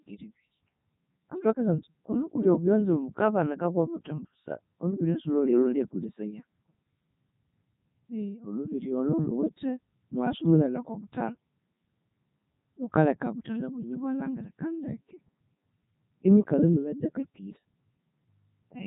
eribirya omundu akasa athi kunukulhi obuyonzo bukabanika kobuthi olhubiryo silhwalhulya olhwawuyakolesaya. Eghe olhubiryo olho lhuwithe muwasu munene oko buthalha lhukaleka obuthalha bwenyu ibwalangirika ndeke imwikalha munathakathire